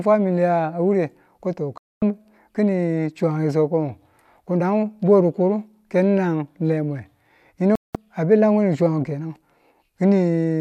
fwa mi ng lai a wure ko to lang kini chuwange so ko ngo ko nan buwe dikuru ke ng nan le mwe yinu abe lam ware chuwange kenan kini